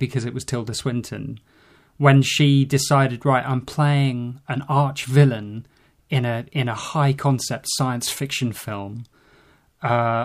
because it was Tilda Swinton, when she decided, right, I'm playing an arch villain in a in a high concept science fiction film. Uh,